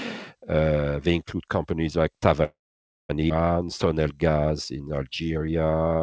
Uh, they include companies like Tavanir Iran, Sonelgaz in Algeria,